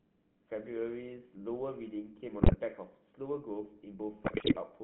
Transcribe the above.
February's lower reading came on the back of slower growth in both factory output